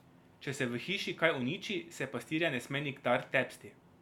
Če se v hiši kaj uniči, se pastirja ne sme nikdar tepsti.